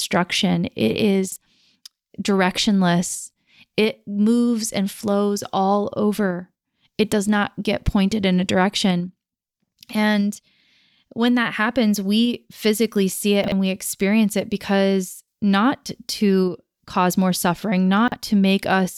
destruction, it is directionless, it moves and flows all over. It does not get pointed in a direction. And when that happens, we physically see it and we experience it because not to cause more suffering, not to make us